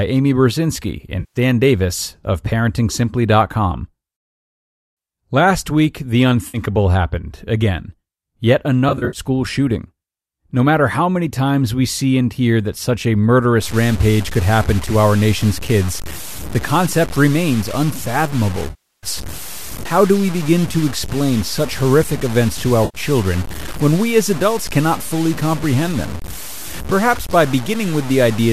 Amy Brzezinski and Stan Davis of ParentingSimply.com. Last week, the unthinkable happened again. Yet another school shooting. No matter how many times we see and hear that such a murderous rampage could happen to our nation's kids, the concept remains unfathomable us. How do we begin to explain such horrific events to our children when we as adults cannot fully comprehend them? Perhaps by beginning with the idea